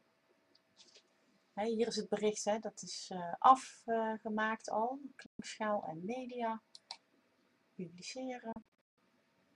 hier is het bericht, hè, dat is uh, afgemaakt al. Klankschaal en media. Publiceren.